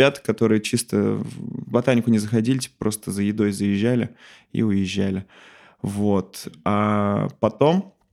ребята, которые чисто в ботанику не заходили, типа просто за едой заезжали и уезжали. Вот. А потом